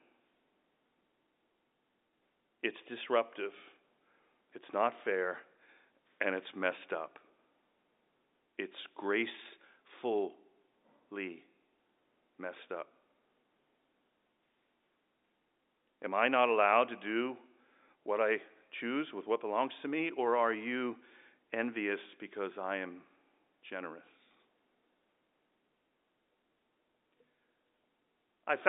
It's disruptive, it's not fair, and it's messed up. It's graceful messed up. Am I not allowed to do what I choose with what belongs to me, or are you envious because I am generous? I